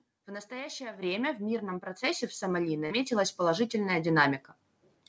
В настоящее время в мирном процессе в Сомали наметилась положительная динамика.